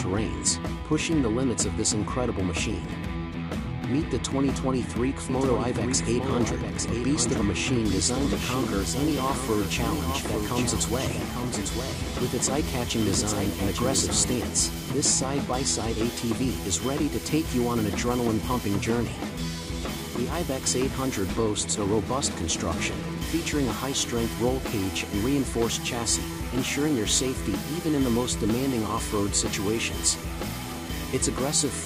terrains, pushing the limits of this incredible machine. Meet the 2023 CFMOTO IBEX 800, a beast of a machine designed to conquer any off-road challenge that comes its way. With its eye-catching design and aggressive stance, this side-by-side -side ATV is ready to take you on an adrenaline-pumping journey. The IBEX 800 boasts a robust construction, featuring a high-strength roll cage and reinforced chassis, ensuring your safety even in the most demanding off-road situations. Its aggressive